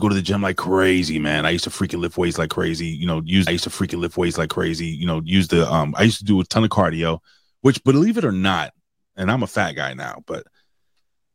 go to the gym like crazy, man. I used to freaking lift weights like crazy, you know, use the um I used to do a ton of cardio, which believe it or not, and I'm a fat guy now, but